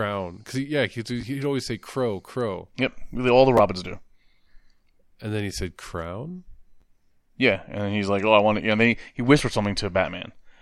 crown because he, yeah he'd, he'd always say crow crow. Yep, all the Robins do. And then he said crown. Yeah, and he's like, "Oh, I want to," and then he, he whispered something to Batman.